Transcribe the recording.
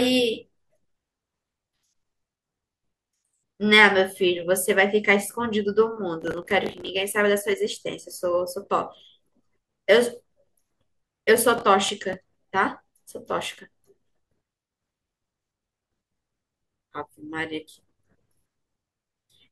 Aí, né, meu filho, você vai ficar escondido do mundo. Não quero que ninguém saiba da sua existência. Eu Sou, sou pobre. Eu, eu sou tóxica, tá? Sou tóxica. Ave Maria aqui.